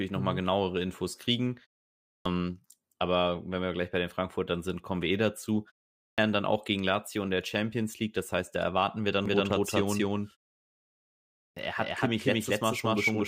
nochmal mhm. genauere Infos kriegen. Ähm, aber wenn wir gleich bei den Frankfurtern sind, kommen wir eh dazu. Bayern dann auch gegen Lazio in der Champions League. Das heißt, da erwarten wir dann Rotation er hat Kimmich letztes Mal schon geschont.